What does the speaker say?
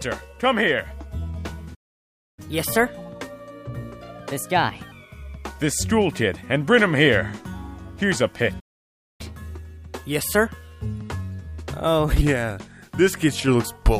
come here. Yes, sir. This guy, this stool kid and him here. Here's a pic. Yes, sir? Oh, yeah. This kid sure looks bullied.